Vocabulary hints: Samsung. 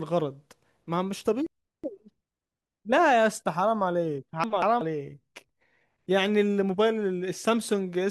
الغرض ما هو مش طبيعي لا يا اسطى حرام عليك حرام عليك يعني الموبايل ال- السامسونج